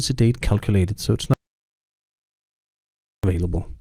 date calculated so it's not available.